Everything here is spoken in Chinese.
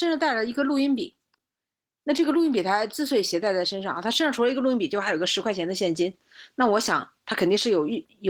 上带了一个录音笔，那这个录音笔他之所以携带在身上啊，他身上除了一个录音笔，就还有个十块钱的现金，那我想他肯定是有有